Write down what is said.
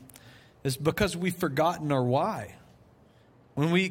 is because we've forgotten our why. When we